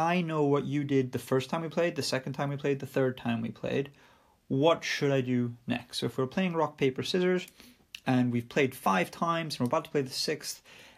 I know what you did the first time we played, the second time we played, the third time we played, what should I do next? So if we're playing rock, paper, scissors, and we've played five times and we're about to play the sixth,